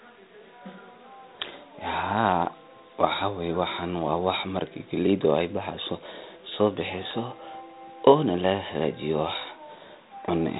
Haa waxa waye waxan wa wax marki galeyda ay bexeyso sobixiso ona lagahagajiyo wax cuno